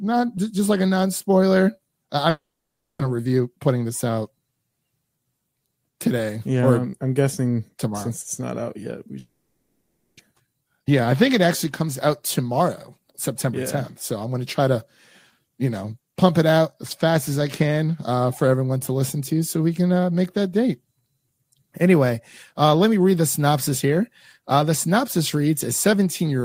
not just like a non spoiler I on review putting this out today. Yeah, I'm, I'm, guessing tomorrow since it's not out yet. We Yeah, I think it actually comes out tomorrow, September yeah. 10th. So I'm going to try to, you know, pump it out as fast as I can uh, for everyone to listen to, so we can uh, make that date. Anyway, uh, let me read the synopsis here. Uh, the synopsis reads A 17 year